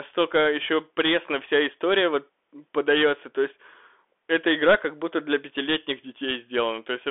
настолько еще пресно вся история вот подается, то есть эта игра как будто для пятилетних детей сделана. То есть